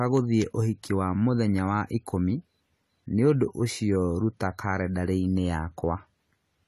gũthiĩ ũhiki wa mũthenya wa ikũmi nĩ ũndũ ũcio ruta kalendarĩ-inĩ yakwa